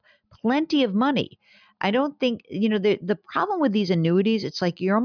plenty of money. I don't think, you know, the, the problem with these annuities, it's like you're